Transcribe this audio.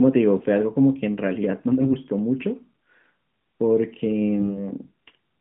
como te digo, fue algo como que en realidad no me gustó mucho. porque mm,